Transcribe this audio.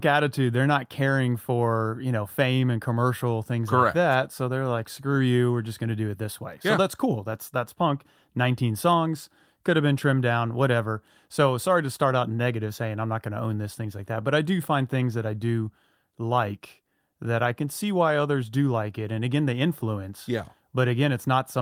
attitude. They're not caring for, you know, fame and commercial things Correct. like that. So they're like, screw you, we're just gonna do it this way. Yeah. So that's cool. That's that's punk. Nineteen songs, could have been trimmed down, whatever. So sorry to start out negative saying I'm not gonna own this, things like that. But I do find things that I do like that I can see why others do like it. And again, the influence. Yeah. But again, it's not some